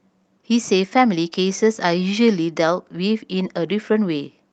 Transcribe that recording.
he said family cases are usually dealt with in a different way